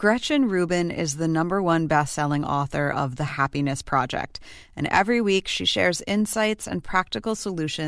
Gretchen Rubin is the number one best-selling author of The Happiness Project, and every week she shares insights and practical solutions